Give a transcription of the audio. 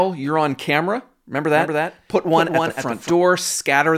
you're on camera. Remember that? Put one at the front door, scatter